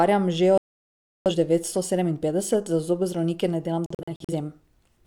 že od devet sto sedeminpetdeset, za zobozdravnike ne delam nobenih izjem.